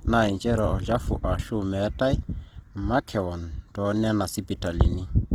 naa injere olchafu aashu meetai makewan toonena sipitalini